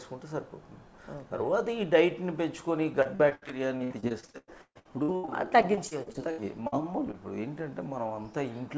వేసుకుంటే సరిపోతుంది తర్వాత ఈ డైట్ని పెంచుకొని గట్ బ్యాక్టీరియా ఇది చేస్తే ఇప్పుడు తగ్గించవచ్చు తగ్గి మామూలు ఇప్పుడు ఏంటంటే మనం అంతా ఇంట్లో